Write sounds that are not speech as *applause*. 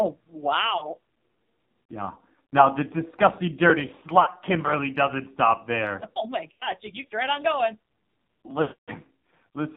Oh, wow. Yeah. Now, the disgusting, dirty slut Kimberly doesn't stop there. *laughs* Oh my God. She keeps right on going. Listen, listen,